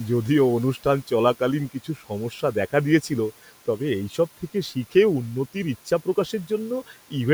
যদিও অনুষ্ঠান চলাকালীন কিছু সমস্যা দেখা দিয়েছিল, তবে এইসব থেকে শিখে উন্নতির ইচ্ছাপ্রকাশের জন্য ইভেন্ট